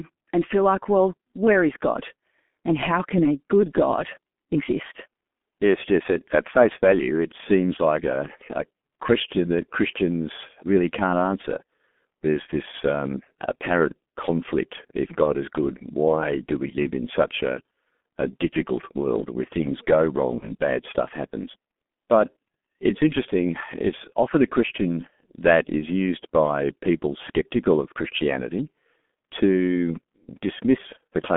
and feel like, well, where is God? And how can a good God exist? Yes, yes. at, at face value, it seems like a, a, question that Christians really can't answer. There's this um, apparent conflict if God is good? Why do we live in such a, a difficult world where things go wrong and bad stuff happens? But it's interesting. It's often a question that is used by people skeptical of Christianity to dismiss the